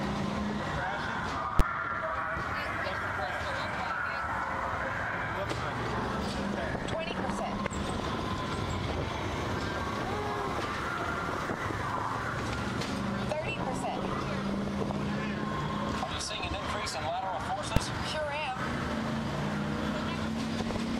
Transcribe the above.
increase in lateral forces? Sure